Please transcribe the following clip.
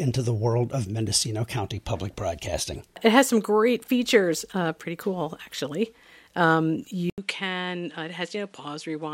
into the world of Mendocino County public broadcasting. It has some great features, uh, pretty cool, actually. Um, you can, uh, it has, you know, pause, rewind,